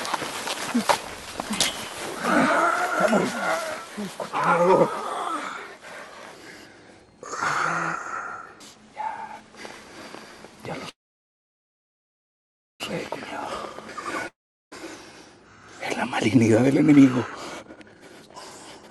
Ya, lo sé, cuñado. Es la malignidad del enemigo